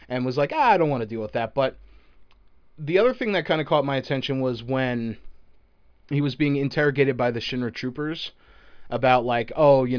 And was like, ah, I don't want to deal with that. But the other thing that kind of caught my attention was when he was being interrogated by the Shinra troopers about like, oh, you